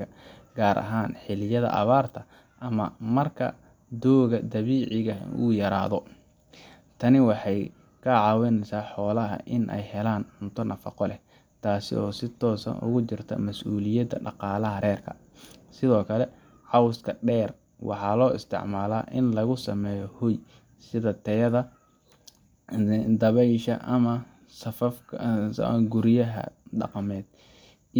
gaar ahaan xilliyada abaarta ama marka doogga dabiiciga ah uu yaraado. Tani waxay ka caawisaa xoolaha in ay helaan cunto nafaqo leh, taasoo si toos ah ugu jirta mas’uuliyadda dhaqaalaha reerka. Sidoo kale, cawska dheer waxaa loo isticmaalaa in lagu sameeyo hoy, sida teeda dabaysha ama saqafka guryaha dhaqameed,